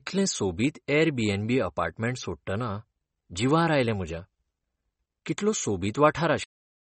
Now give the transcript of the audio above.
इतलें सोबीत Airbnb. Apartment सोडटना जिवार आयलें म्हज्या, कितलो सोबीत वाठार